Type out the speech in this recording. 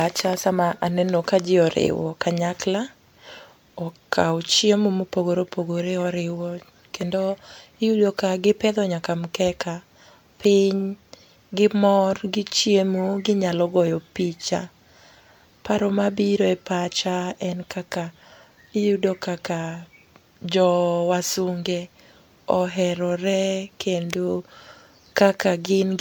pacha sama aneno ka ji oriwo kanyakla, okawo chiemo ma opogore opogore oriwo, kendo iyudo ka gipedho nyaka mkeka piny. Gimor, gichiemo, ginyalo goyo picha. Paro mabiro e pacha en kaka iyudo kaka jo wasunge oherore, kendo kaka gin